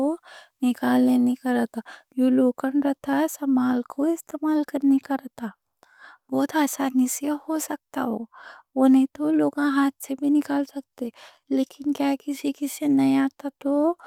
نکال لینے کا رہتا۔ لوکن رہتا سمال کو استعمال کرنے کا رہتا بہت۔ آسانی سے ہو سکتا ہو۔ وہ نہیں تو لوگا ہاتھ سے بھی نکال سکتے لیکن کیا کسی کسی نہیں آتا تو